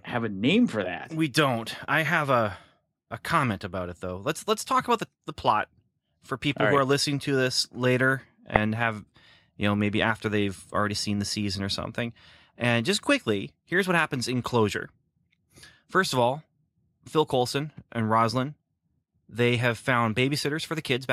have a name for that. We don't. I have a a comment about it though. Let's let's talk about the, the plot for people who are listening to this later and have you know maybe after they've already seen the season or something. And just quickly, here's what happens in closure. First of all, Phil Coulson and Rosalind, they have found babysitters for the kids